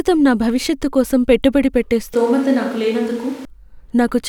నా భవిష్యత్తు కోసం పెట్టుబడి పెట్టే స్థోమత నాకు లేనందుకు నాకు